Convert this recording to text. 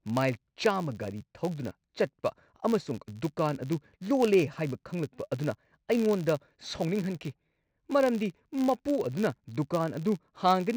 mile ꯱꯰꯰ ꯒꯥꯔꯤ ꯊꯧꯗꯨꯅ ꯆꯠꯄ ꯑꯃꯁꯨꯡ ꯗꯨꯀꯥꯟ ꯑꯗꯨ ꯂꯣꯜꯂꯦ ꯍꯥꯏꯕ ꯈꯪꯂꯛꯄ ꯑꯗꯨꯅ ꯑꯩꯉꯣꯟꯗ ꯁꯥꯎꯅꯤꯡꯍꯟꯈꯤ ꯃꯔꯝꯗꯤ ꯃꯄꯨ ꯑꯗꯨꯅ ꯗꯨꯀꯥꯟ ꯑꯗꯨ ꯍꯥꯡꯒꯅꯤ